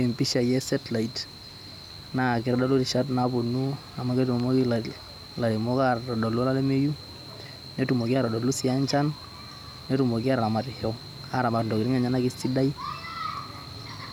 mpishai e satellite na kitadolu rishat naponu amu ketumoki laremok atadolu olameyu netumoki atodolu sii enchan netumoki ataramatisho aramat ntokitin enye esidai.